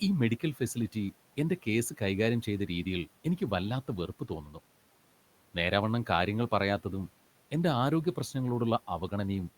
ഈ medical facility എന്റെ case കൈകാര്യം ചെയ്ത രീതിയിൽ എനിക്ക് വല്ലാത്ത വെറുപ്പ് തോന്നുന്നു. നേരാവണ്ണം കാര്യങ്ങൾ പറയാത്തതും എന്റെ ആരോഗ്യപ്രശ്നങ്ങളോടുള്ള അവഗണനയും